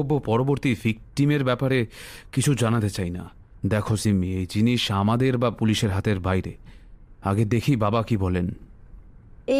পরবর্তী ভিকটিমের ব্যাপারে কিছু জানাতে চাই না দেখো সিম্মি এই জিনিস আমাদের বা পুলিশের হাতের বাইরে আগে দেখি বাবা কি বলেন